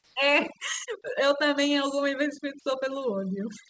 É, eu também algumas vezes fico só pelo ódio.